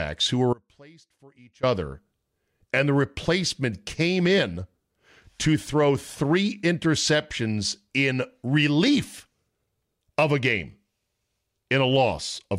who were other, and the replacement came in to throw three interceptions in relief of a game. In a loss, of